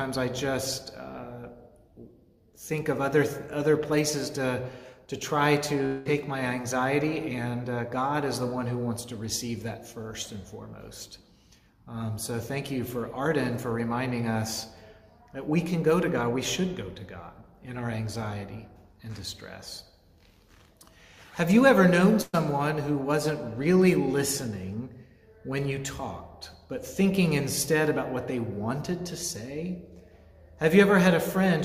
I just uh, think of other other places to to try to take my anxiety, and uh, God is the one who wants to receive that first and foremost. Um, so thank you for Arden for reminding us that we can go to God, we should go to God in our anxiety and distress. Have you ever known someone who wasn't really listening when you talked, but thinking instead about what they wanted to say? Have you ever had a friend